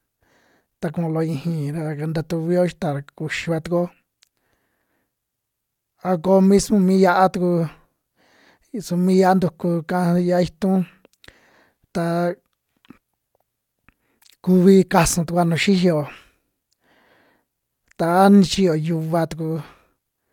ta ku'u loo iixi ra nta tuvio xita ra kuxiva tuku'o, a ko mismo mi yia'a tuku su mi yi'a ntuku'ka yia'a itu, ta kuvi kasu tukua nuju xiyo, ta a ni chiyo yuva tuku,